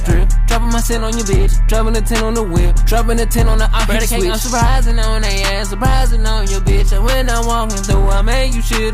drip, dropping my 10 on your bitch, dropping a 10 on the whip, dropping a 10 on the operator switch. I'm surprising on they ass, surprising on your bitch. And when I'm walking through, I made you shit